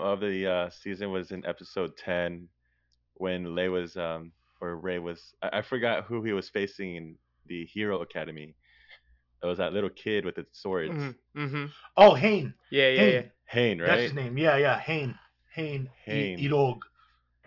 of the uh, season was in episode ten when Lay was um, or Ray was I, I forgot who he was facing in the Hero Academy. It was that little kid with the swords. Mm-hmm. Mm-hmm. Oh, Heine. Yeah, yeah, Heine. yeah. right? That's his name. Yeah, yeah. Heine. Heine. Heine. I- Irog.